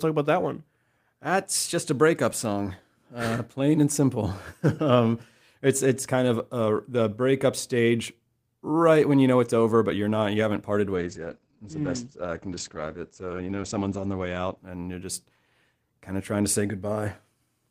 to talk about that one. That's just a breakup song, uh, plain and simple. um, it's it's kind of uh, the breakup stage, right when you know it's over, but you're not, you haven't parted ways yet. It's the mm. best uh, I can describe it. So you know someone's on their way out, and you're just kind of trying to say goodbye.